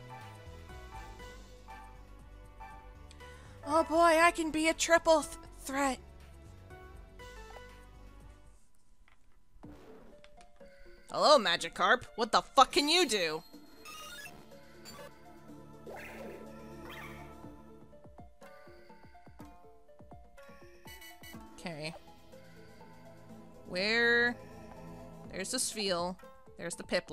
Oh boy, I can be a triple th threat. Hello, Magikarp. What the fuck can you do? Okay. Where... There's the Spheal. There's the Piplup.